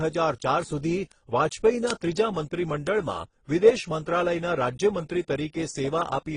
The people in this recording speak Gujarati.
હજાર ચાર સુધી વાજપેયીના ત્રીજા મંત્રીમંડળમાં વિદેશ મંત્રાલયના રાજ્યમંત્રી તરીકે સેવા આપી